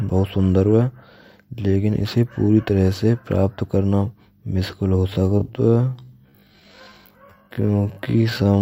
bahut sundar v lekin ise puri tarah se prapt karna nishfal ho sakto hai kyunki